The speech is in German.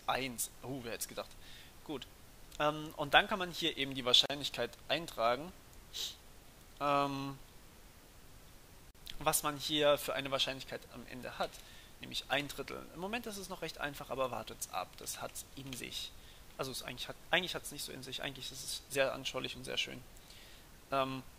1. Oh, wer hätte es gedacht. Gut. Ähm, und dann kann man hier eben die Wahrscheinlichkeit eintragen, ähm, was man hier für eine Wahrscheinlichkeit am Ende hat. Nämlich ein Drittel. Im Moment ist es noch recht einfach, aber wartet's ab. Das hat es in sich. Also es eigentlich hat eigentlich nicht so in sich. Eigentlich ist es sehr anschaulich und sehr schön. Ähm,